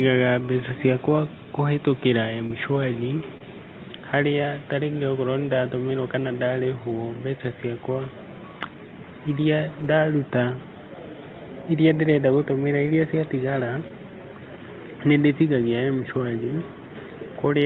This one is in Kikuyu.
njigaga mbeca ciakwa kũhĩtũkĩra Mshwari, harĩa ta rĩngĩ okorwo nĩndatũmĩrwo kana ndarĩhwo mbeca ciakwa iria ndaruta iria ndĩrenda gũtũmĩra, iria ciatigara nĩndĩcikagia Mshwari kũrĩa